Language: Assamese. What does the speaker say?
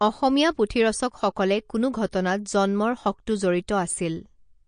অসমীয়া পুথি ৰচকসকলে কোনো ঘটনাত জন্মৰ শকটো জড়িত আছিল